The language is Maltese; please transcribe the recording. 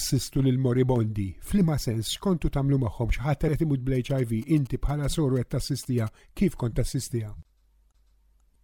tassistu lil moribondi. Flima sens kontu tamlu magħhom xi ħadd qed imut bl-HIV inti bħala soru qed tassistija kif kont tassistija?